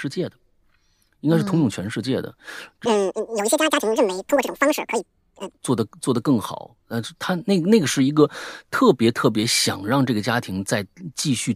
世界的。应该是通用全世界的，嗯嗯，有一些家家庭认为通过这种方式可以，呃，做的做的更好，呃，他那那个是一个特别特别想让这个家庭再继续